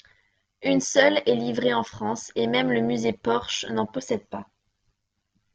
Une seule est livrée en France et même le musée Porsche n'en possède pas.